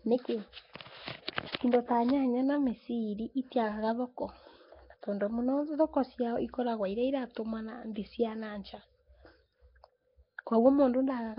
nĩkĩ? indo ta nyanya na mĩciri itĩagaga thoko tondũ mũno thoko ciao ikoragwa iria iratũmana indo cia nja kwoguo mũndũ ndagaga